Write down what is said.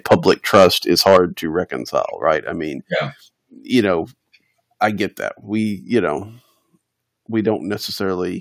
public trust is hard to reconcile, right? I mean, yeah. you know, I get that. We, you know, we don't necessarily